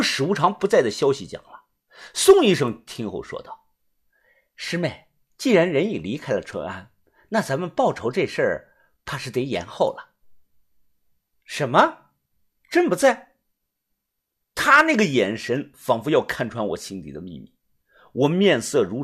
史无常不在的消息讲了。宋医生听后说道：“师妹，既然人已离开了淳安，那咱们报仇这事儿，怕是得延后了。”“什么？真不在？”他那个眼神仿佛要看穿我心底的秘密。我面色如